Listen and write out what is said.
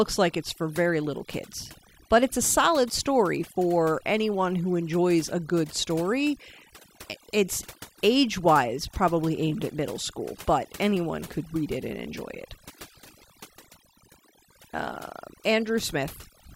looks like it's for very little kids but it's a solid story for anyone who enjoys a good story. It's age wise probably aimed at middle school, but anyone could read it and enjoy it. Uh, Andrew Smith